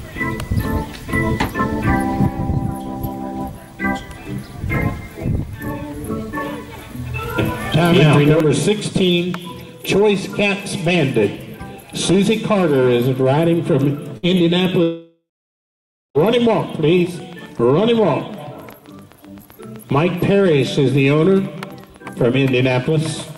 Timeout number 16, Choice Cats Bandit. Susie Carter is riding from Indianapolis, Running walk, please. Running walk. Mike Parrish is the owner from Indianapolis.